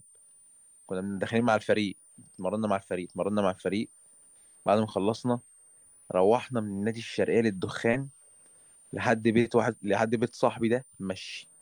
كنا داخلين مع الفريق اتمرنا مع الفريق اتمرنا مع الفريق بعد ما خلصنا روحنا من النادي الشرقية للدخان لحد بيت واحد لحد بيت صاحبي ده مشي